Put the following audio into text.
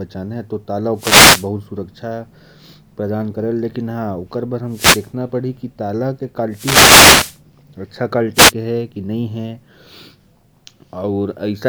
नहीं होना चाहिए कि खुलने में बहुत टाइम लगे। हमें अगर घर से कहीं भी बाहर जाना हो, तो ताला हमारी घर की